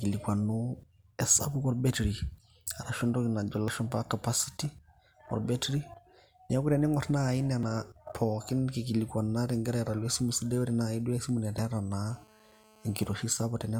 ninkilikuanu capacity orbeterri. Neeku teniing'orr nai nena pookin kikilikuanata